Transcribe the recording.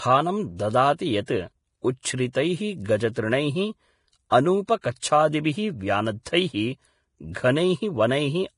स्थानं ददाति यत् उच्छ्रितैः गजतृणैः, अनूपकच्छादिभिः व्यानद्धैः घनैः वनैः